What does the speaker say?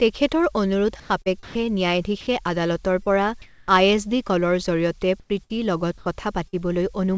তেখেতৰ অনুৰোধ সাপেক্ষে, ন্যায়াধীশে আদালতৰ পৰা আইএছডি কলৰ জৰিয়তে প্ৰীতি লগত কথা পাতিবলৈ